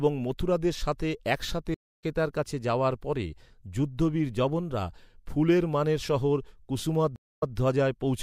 এবং মথুরাদের সাথে একসাথে সাকেতার কাছে যাওয়ার পরে, যুদ্ধে বীর যবনরা, ফুলের মানের শহর কুসুমাধ্বজায়